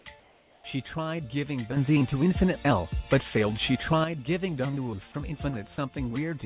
She tried giving benzene to Infinite L, but failed. She tried giving Dongwoo from Infinite something weird to